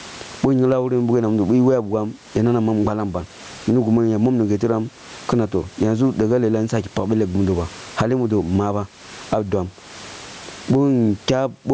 bin ngyinglam ah wuri ni bughe no mido bi wah bugham ya nana ma gbalam ban, ni gimi ya mom nunge tiram kina toh, yanʒu daga lealh ehn saki pak baleh po mudo batebe bali mudo mabe ah dwam. Bohu